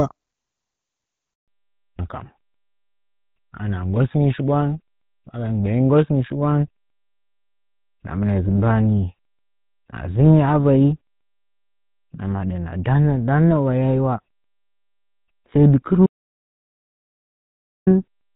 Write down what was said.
ula hɨnkan ana nggosangi shi ɓwan maga gbə’ən nggosə shiɓwan lina dzi minə bani ngi hɨna dzɨngi avə i hɨna madə hɨna dannə danna wayasi wa sai dɨ kɨ dɨwa